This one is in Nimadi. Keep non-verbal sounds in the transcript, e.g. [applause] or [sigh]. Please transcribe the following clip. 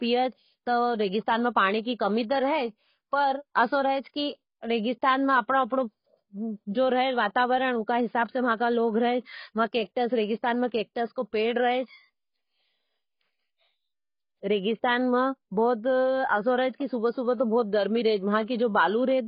पियाज। तो रेगिस्तान में पानी की कमी तर रहेज। पर अच्छो रहेज की, रेगिस्तान में अपना अपनो जो रहेज वातावराण उका हिसाप से महा का लोग रहेज। महा केक्टस, [hesitation] रेगिस्तान में केक्टस को पेड रहेज। रेगिस्तान में बहुत अच्छो रहेज की, सुबह-सुबह तो बहुत गर्मी रहेज। महा की जो बालू रहेज